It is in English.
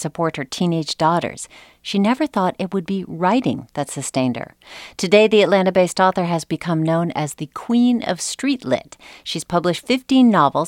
support her teenage daughters. She never thought it would be writing that sustained her. Today, the Atlanta based author has become known as the Queen of Street Lit. She's published 15 novels,